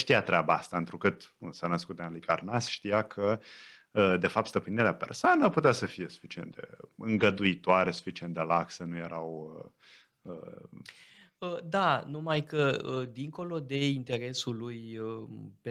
știa treaba asta, întrucât s-a născut în Licarnas, știa că uh, de fapt, stăpânirea persană putea să fie suficient de îngăduitoare, suficient de laxă, nu erau uh, uh Ă, da, numai că ă, dincolo de interesul lui ă,